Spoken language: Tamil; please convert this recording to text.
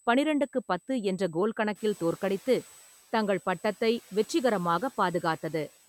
பன்னிரெண்டுக்கு பத்து என்ற கோல் கணக்கில் தோற்கடித்து தங்கள் பட்டத்தை வெற்றிகரமாக பாதுகாத்தது.